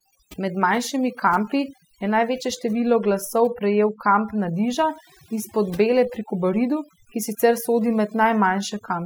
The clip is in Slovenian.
Med manjšimi kampi je največje število glasov prejel kamp Nadiža iz Podbele pri Kobaridu, ki sicer sodi med najmanjše